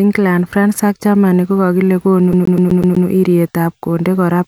England, France ak Germany kokale konuu eeretya kondee koraa